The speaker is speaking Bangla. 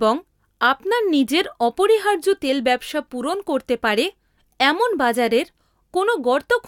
এবং আপনার নিজের অপরিহার্য তেল ব্যবসা পূরণ করতে পারে এমন বাজারের কোনও গর্ত